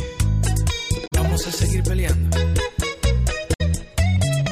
a seguir peleando.